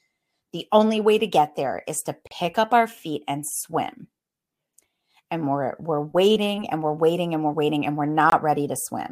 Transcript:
the only way to get there is to pick up our feet and swim. And we're we're waiting and we're waiting and we're waiting and we're not ready to swim.